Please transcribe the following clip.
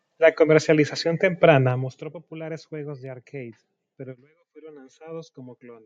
La comercialización temprana mostró populares juegos de arcade, pero luego fueron lanzados como clones.